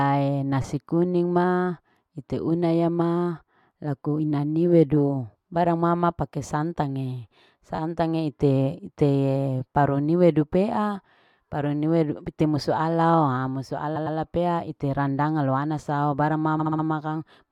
inanasu